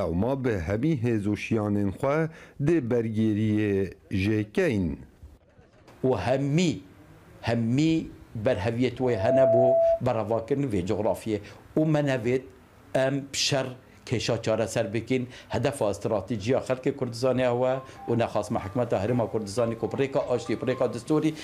ما به همی هزوشیان خوا ده برگیری جهکین و همی همی بر هویت و هنبو براواکن و جغرافیه او منوید ام كيشا چاره سر بكين هدف استراتيجية خلق كردستان هو ونخاص محكمة هرم كردستان كوبريكا آشتی بريكا دستوري